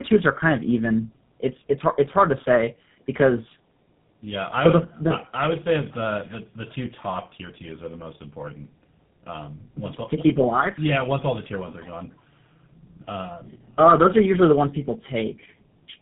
twos are kind of even. It's it's hard it's hard to say because yeah, I, so would, the, the, I, I would say that the, the the two top tier twos are the most important. Um, once to, all, to keep alive. Yeah, once all the tier ones are gone. Um, uh, those are usually the ones people take